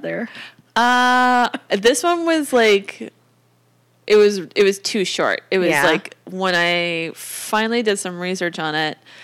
uh, this one was like it was it was too short. It was yeah. like when I finally did some research on it,